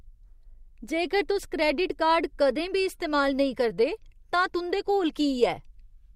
जेकर तुस credit card कदें बी इस्तेमाल नेईं करदे तां तुं'दे कोल की ऐ?